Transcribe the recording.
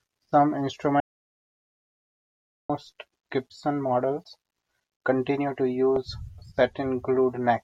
Some instruments-notably most Gibson models-continue to use set-in glued